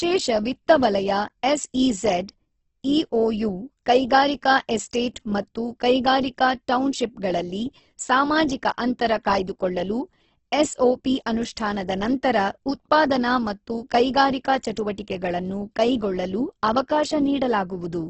ವಿಶೇಷ ವಿತ್ತ ವಲಯ ಎಸ್ಇಝೆಡ್, ಇಒಯು, ಕೈಗಾರಿಕಾ ಎಸ್ಟೇಟ್ ಮತ್ತು ಕೈಗಾರಿಕಾ ಟೌನ್ ಶಿಪ್ ಗಳಲ್ಲಿ ಸಾಮಾಜಿಕ ಅಂತರ ಕಾಯ್ದುಕೊಳ್ಳಲು ಎಸ್ಒಪಿ ಅನುಷ್ಠಾನದ ನಂತರ ಉತ್ಪಾದನಾ ಮತ್ತು ಕೈಗಾರಿಕಾ ಚಟುವಟಿಕೆಗಳನ್ನು ಕೈಗೊಳ್ಳಲು ಅವಕಾಶ ನೀಡಲಾಗುವುದು.